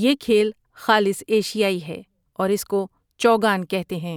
یہ کھیل خالص ایشیائی ہے اور اس کو چوگان کہتے ہیں